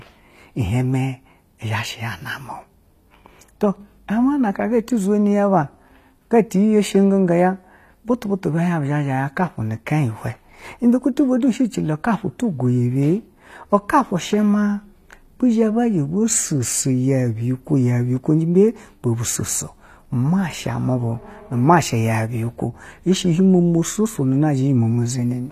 un un hwen me zha shi ya name, to aka ga iye ye sheggo ya butu, butu ya ba zha ukufu ni kayi bwe ibe ku taba shi ɛcilo kafu du yebe, ikafu shima bazha bo soso yeu biyikwo, yeu biyikwo du bo soso mashe mu bu mashe yeu biyikwo, hin zha hwo momo soso nu na zhi hin momo zhononi